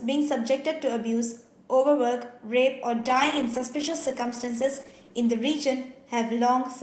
being subjected to abuse overwork rape or dying in suspicious circumstances in the region have long